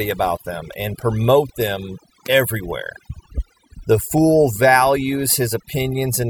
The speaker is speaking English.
about them and promote them everywhere. The fool values his opinions and